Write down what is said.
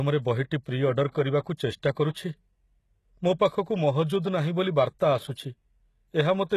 ବହିଟି pre order କରିବାକୁ ଚେଷ୍ଟା କରୁଛି, ମୋ ପାଖକୁ 'ମହଜୁଦ ନାହିଁ' ବୋଲି ବାର୍ତ୍ତା ଆସୁଛି, ଏହା ମୋତେ